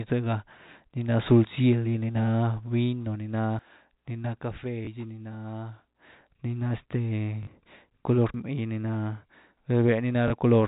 zëga ni ná zul-ciel ninaa vino ni ná, ni ná café gy ni ná ni ná este color crem’e gy ni ná, véh-véh ni na raculori